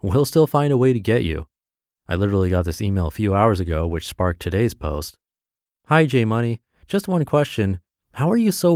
will still find a way to get you. I literally got this email a few hours ago, which sparked today's post. Hi, J Money. Just one question. How are you so